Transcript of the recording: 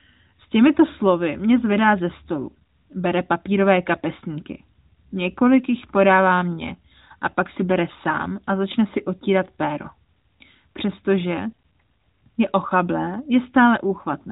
S těmito slovy mě zvedá ze stolu. Bere papírové kapesníky. Několik jich podává mě a pak si bere sám a začne si otírat péro. Přestože je ochablé, je stále úchvatné.